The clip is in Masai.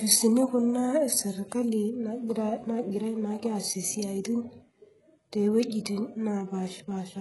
Inkofisini Kuna e serkali naagirai naake aasie isiaitin tewuejitin napaasha